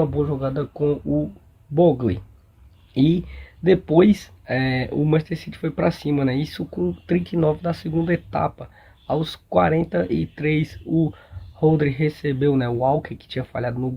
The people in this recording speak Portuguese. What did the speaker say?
boa jogada com o Bogley. E depois é, o Manchester City foi para cima, né? Isso com 39 da segunda etapa. Aos 43 o Rodri recebeu, né? O Walker que tinha falhado no